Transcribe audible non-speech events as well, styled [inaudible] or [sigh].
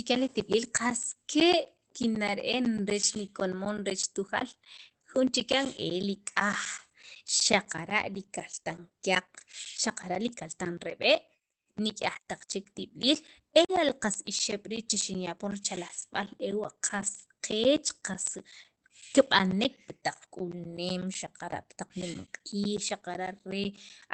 chikyan li tib'iliil qas ke' kinna' re'en reech ni kamoon reech Tujal jun che kan e li k'aj xaqara' li kaltan kyaq xaqara' li kaltan re b'e' nik'yaj raq chek tib'iliil ela' qas ixeb' rii' che xinya' poon chaljsab'al ewa' qas qeech qas kib'anek pi taq k'ulneem [noise] xaqara' [noise] pi taq nemq'iij xaqara' re